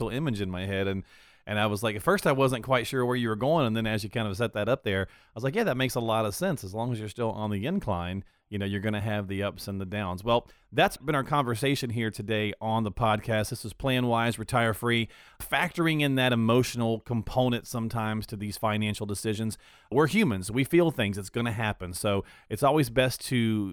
image in my head, and and I was like, at first, I wasn't quite sure where you were going. And then as you kind of set that up there, I was like, yeah, that makes a lot of sense. As long as you're still on the incline, you know, you're going to have the ups and the downs. Well, that's been our conversation here today on the podcast. This is Plan Wise, Retire Free, factoring in that emotional component sometimes to these financial decisions. We're humans, we feel things, it's going to happen. So it's always best to